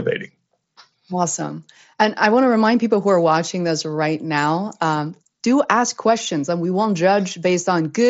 innovating. Awesome. And I want to remind people who are watching this right now um, do ask questions, and we won't judge based on good